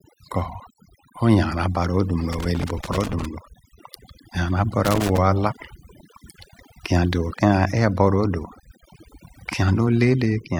kɔ o' yana ba lõõ dum lõ õ'jwe͂e͂ le bu pɔrɔ dum lo; nyaana bõrò o'ãlap, kia dõõ ke͂ abɔlõõ, dõ. Kia lõõ le͂e͂ le͂e͂ kia